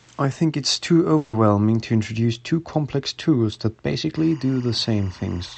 I think it’s too overwhelming to introduce two complex tools that basically do the same things.